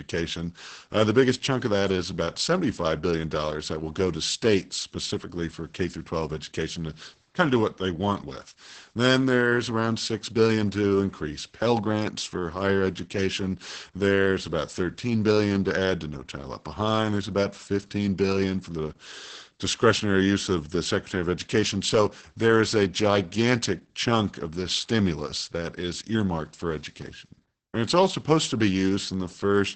education. Uh, the biggest chunk of that is about $75 billion that will go to states specifically for K through 12 education to kind of do what they want with. Then there's around $6 billion to increase Pell Grants for higher education. There's about $13 billion to add to No Child Left Behind. There's about $15 billion for the discretionary use of the Secretary of Education. So there is a gigantic chunk of this stimulus that is earmarked for education. And it's all supposed to be used in the first